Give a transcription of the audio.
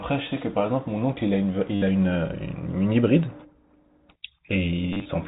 Après, je sais que par exemple, mon oncle, il a une, v- il a une, euh, une, une hybride et il s'en